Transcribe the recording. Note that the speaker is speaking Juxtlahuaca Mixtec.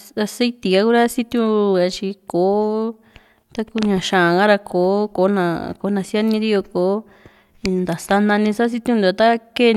asiti ra sitiun ka tyi kò´o taku ña xa´an a´ra ko kò´o kona siani ri yo kò´o nta sanana ni sa situn ntiu ta keentiu